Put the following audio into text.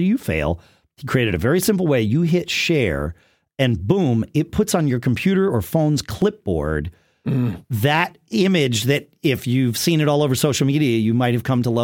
you fail. He created a very simple way. You hit share, and boom, it puts on your computer or phone's clipboard Mm. That image that, if you've seen it all over social media, you might have come to love